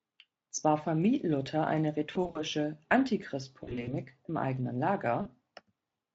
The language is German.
Zwar vermied Luther eine rhetorische Antichrist-Polemik im eigenen Lager.